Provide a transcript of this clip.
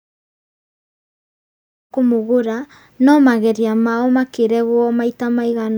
Roma nĩ marĩ na wendi wa kũmũgũra no mageria mao makĩregwo maita maigana